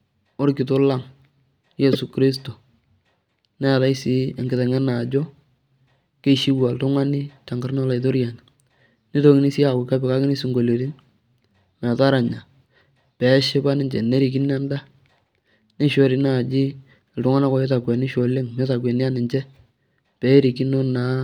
orkitok lang Yesu Christo, neetae si enkiteng'ena ajo, kishiu oltung'ani tenkarna olaitorriani, nitokini si aku kepikakini sinkolioitin metaranya peshipa ninche nerikino enda, nishori naji iltung'anak oitakuenisho oleng mitakuenia ninche, perikino naa